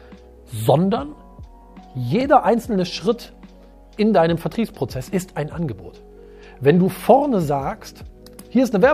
sondern jeder einzelne Schritt in deinem Vertriebsprozess ist ein Angebot. Wenn du vorne sagst, hier ist eine